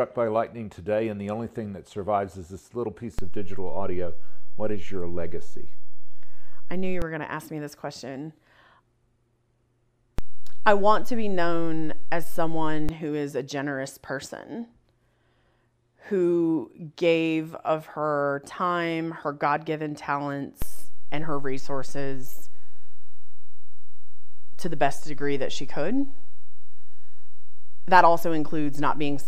by lightning today and the only thing that survives is this little piece of digital audio, what is your legacy? I knew you were going to ask me this question. I want to be known as someone who is a generous person, who gave of her time, her God given talents, and her resources to the best degree that she could that also includes not being